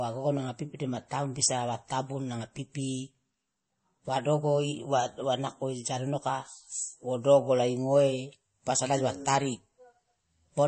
wa gogono nanga pipi dema taon bisa wa tabung nanga pipi wa dogo wa nako ijadonoka wo dogo la ingoe pasala aje wa tarik